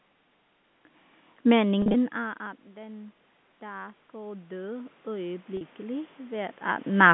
Meningen er at den da skal dø øyeblikkelig ved at